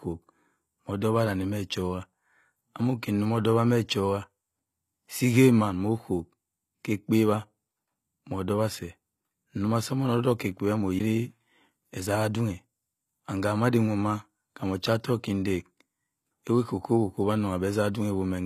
mo dowa danne mah echo-ka. amok ke-ndo dowa-ma-wechoka se rekima mmo chop. ke-ekpe-wa modowa-se. ndo-chi modop ke-ekpe-wa moyere esangha wedun. and kam yo kin de woma. kamgi okwa ottok